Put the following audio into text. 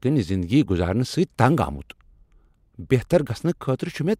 کٕنۍ زندگی گزارنہٕ سۭتۍ تنگ آمُت! بہتر گژھنہٕ خٲطرٕ چِھ مےٚ